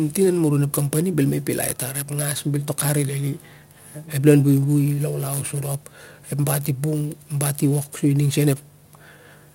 tintin munum ep company bel ma i pilai tar ep ngas bel tok kar i lili ep lon buibui i laulau sow rop ep bat i pung bat i wok soi ning seu ep